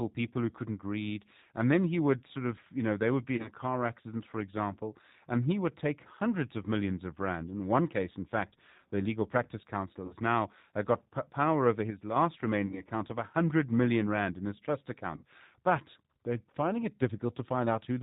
people who couldn't read, and then he would sort of, you know, they would be car accidents, for example, and he would take hundreds of millions of rand. In one case, in fact, the legal Legal Practice Council has now uh, got p- power over his last remaining account of 100 million rand in his trust account. But they're finding it difficult to find out who the